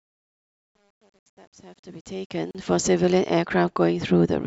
additional bureaucratic steps have to be taken for civilian aircraft going through the